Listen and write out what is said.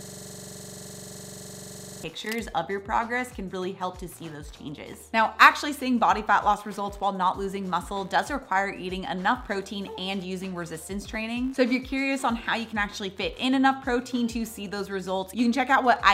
pictures of your progress can really help to see those changes. Now, actually seeing body fat loss results while not losing muscle does require eating enough protein and using resistance training. So if you're curious on how you can actually fit in enough protein to see those results, you can check out what I